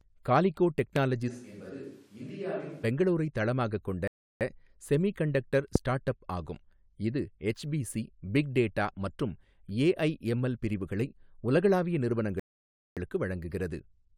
Calico technologies என்பது இந்தியாவின் பெங்களூரை தளமாகக் கொண்ட செமிகண்டக்டர் ஸ்டார்ட்அப் ஆகும், இது எச்பிசி, பிக் டேட்டா மற்றும் ஏஐ எம்எல் பிரிவுகளை உலகளாவிய நிறுவனங்களுக்கு வழங்குகிறது.